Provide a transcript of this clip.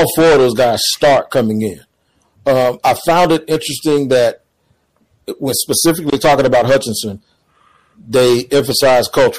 four of those guys start coming in. Um, I found it interesting that when specifically talking about Hutchinson, they emphasize cultural.